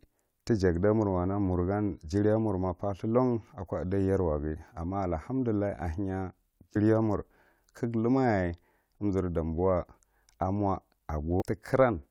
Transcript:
tijakda murwana jar amur ma parthlan a ko iday yerwaghi amma allamdullah ahena jar amur ka lummayaye uz damboa amo age tikaran